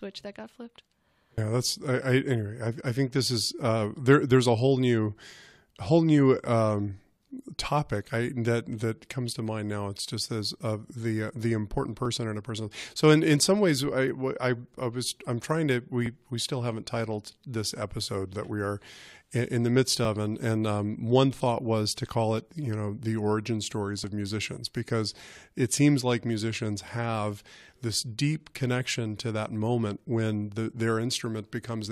switch that got flipped. Yeah, that's I, I anyway. I, I think this is uh, there. There's a whole new, whole new um, topic I, that that comes to mind now. It's just as uh, the uh, the important person and a person. So in, in some ways, I, I, I was I'm trying to we we still haven't titled this episode that we are in, in the midst of, and and um, one thought was to call it you know the origin stories of musicians because it seems like musicians have this deep connection to that moment when the, their instrument becomes